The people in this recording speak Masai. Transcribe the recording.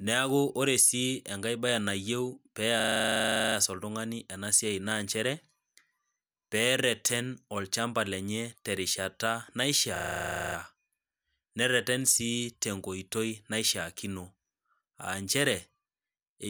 neaku ore si enkae bae nayieu peas oltungani enabae na nchere pereten olchamba lenye terishata naishaa nerert si tenkoitoi naishaakino aa nchere